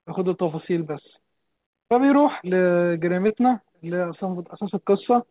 ياخد التفاصيل بس فبيروح لجريمتنا اللي أصلاً- أساس القصة